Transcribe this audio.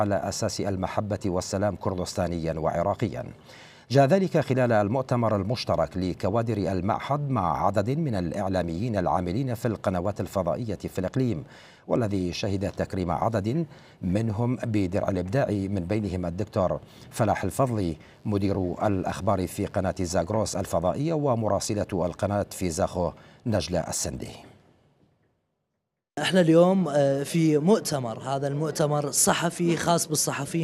على أساس المحبة والسلام كردستانيا وعراقيا جاء ذلك خلال المؤتمر المشترك لكوادر المعهد مع عدد من الإعلاميين العاملين في القنوات الفضائية في الإقليم والذي شهد تكريم عدد منهم بدرع الإبداع من بينهم الدكتور فلاح الفضلي مدير الأخبار في قناة زاغروس الفضائية ومراسلة القناة في زاخو نجلة السندي احنا اليوم آه، في مؤتمر هذا المؤتمر صحفي خاص بالصحفيين